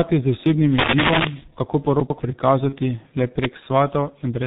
z osebnim izzivom, kako poroko prikazati le prek svatov in